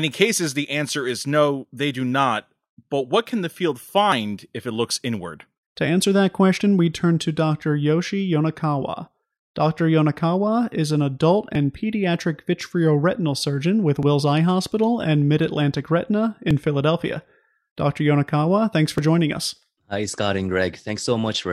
cases, the answer is no, they do not. But what can the field find if it looks inward? To answer that question, we turn to Dr. Yoshi Yonekawa, Dr. Yonekawa is an adult and pediatric vitreoretinal surgeon with Wills Eye Hospital and Mid Atlantic Retina in Philadelphia. Dr. Yonekawa, thanks for joining us. Hi, Scott and Greg. Thanks so much for